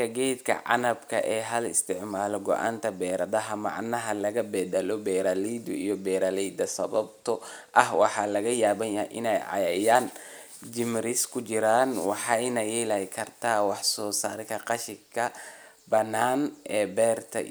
geedka canabka ah Ha isticmaalin gooynta baradhada macaan ee laga beddelo beeralayda iyo beeralayda sababtoo ah waxaa laga yaabaa in ay cayayaan jeermis ku jiraan waxayna yareyn kartaa wax soo saarka, qashinka bannaan ee beerta